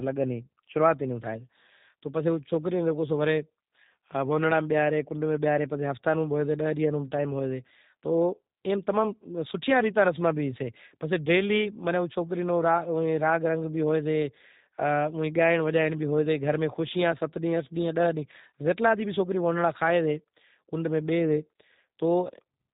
کو پدارتھ زڑے تو